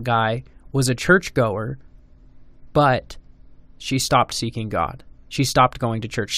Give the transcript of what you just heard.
guy was a churchgoer, but she stopped seeking God. She stopped going to church.